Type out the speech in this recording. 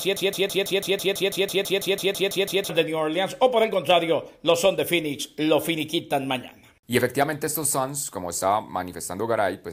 de New Orleans o por el contrario, los Suns de Phoenix lo finiquitan mañana. Y efectivamente estos Suns, como estaba manifestando Garay, pues